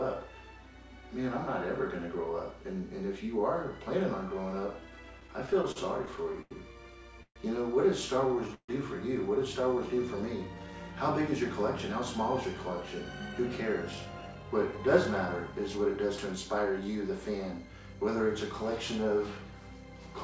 up. Man, I'm not ever going to grow up. And, and if you are planning on growing up, I feel sorry for you. You know, what does Star Wars do for you? What does Star Wars do for me? How big is your collection? How small is your collection? Who cares? What does matter is what it does to inspire you, the fan, whether it's a collection of